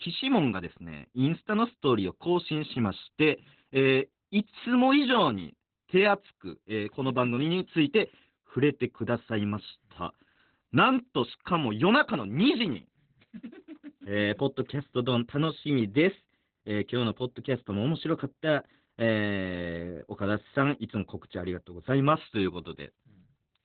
キ門がですね、インスタのストーリーを更新しまして、えー、いつも以上に手厚く、えー、この番組について触れてくださいました。なんとしかも夜中の2時に、えー、ポッドキャストドン楽しみです。えー、今日のポッドキャストも面白かった。えー、岡田さんいつも告知ありがとうございますということで、